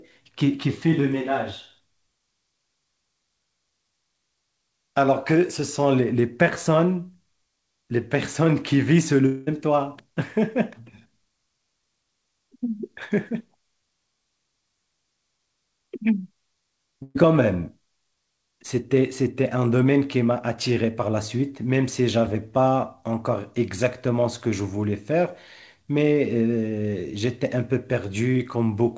qui, qui fait le ménage. Alors que ce sont les, les personnes, les personnes qui vivent sur le même toit. Mais quand même, c'était, c'était un domaine qui m'a attiré par la suite, même si j'avais pas encore exactement ce que je voulais faire. Mais euh, j'étais un peu perdu, comme